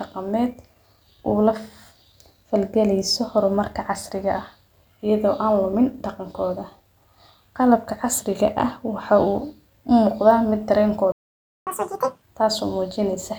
qaameed uu la falgalayso horumarka casriga ah iyadoo aan wamin dhaqankooda. Qalabka casriga ah waxa uu muuqda mid terenkooda soo jiitay taasoo muujinaysa